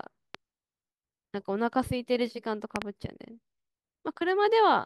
なんかお腹空いてる時間とかぶっちゃうんだよね。まあ車では、